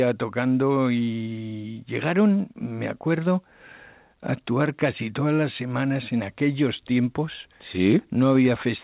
tocando y llegaron, me acuerdo, a actuar casi todas las semanas en aquellos tiempos. Sí. No había